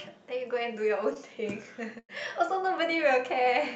then you go and do your own things also nobody will care